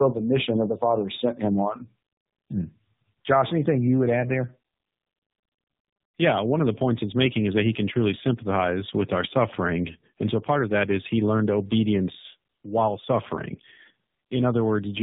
the mission that the Father sent him on. Mm. Josh, anything you would add there? Yeah, one of the points it's making is that he can truly sympathize with our suffering. And so part of that is he learned obedience while suffering in other words,